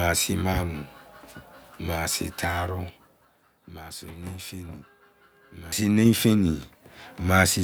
maa sii maamo maa sii taaro, maa sii nein feni, maa sii